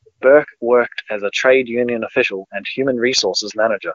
Burke worked as a trade union official and human resources manager.